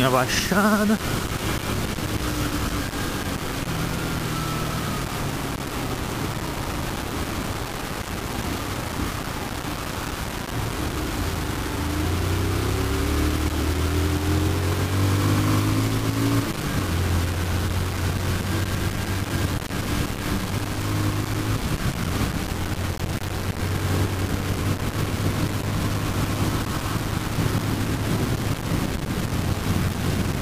a Baixada.